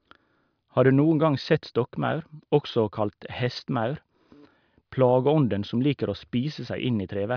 Har du noen gang sett stokkmaur, også kalt hestemaur, plageånden som liker å spise seg inn i